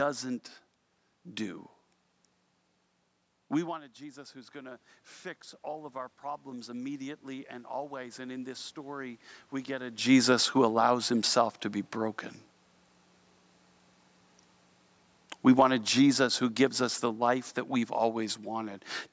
doesn't do. We want a Jesus who's going to fix all of our problems immediately and always. And in this story, we get a Jesus who allows himself to be broken. We wanted Jesus who gives us the life that we've always wanted,